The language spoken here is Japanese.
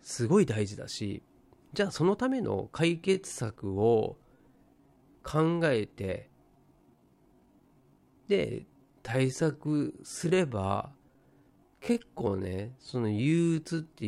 すごい大事だしじゃあそのための解決策を考えてで対策すれば結構ねその憂鬱って